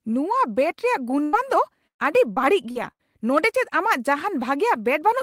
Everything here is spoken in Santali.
ᱱᱚᱶᱟ ᱵᱮᱴ ᱨᱮᱭᱟᱜ ᱜᱩᱱᱢᱟᱱ ᱫᱚ ᱟᱹᱰᱤ ᱵᱟᱹᱲᱤᱡ ᱜᱮᱭᱟ ᱾ ᱱᱚᱸᱰᱮ ᱪᱮᱫ ᱟᱢᱟᱜ ᱡᱟᱦᱟᱱ ᱵᱷᱟᱜᱮᱭᱟᱜ ᱵᱮᱴ ᱵᱟᱹᱱᱩᱜ